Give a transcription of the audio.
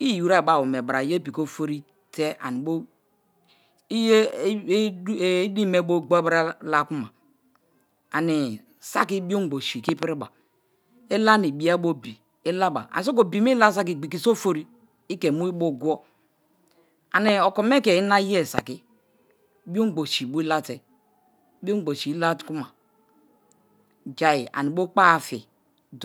i iyiwe̱re̱ bo̱ awome bara ye̱ bo̱ gboribraa la kuma ani saki biogbo̱ si̱ ke̱ ipiriba, ilanibia bo̱ obi̱ ilaba anisaki obi̱ me̱ bo̱ ilasaki igbiki so̱ ofori i ke̱ mu̱ ibu gwa. Ani okome ke̱ inaye saki biongbo si̱ bo̱ ilate, biongbo si ila-kuma i̱ai̱ ani bo̱ kpoa-a fi̱